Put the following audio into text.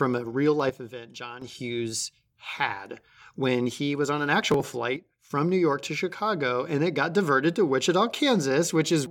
from a real life event John Hughes had when he was on an actual flight from New York to Chicago and it got diverted to Wichita, Kansas, which is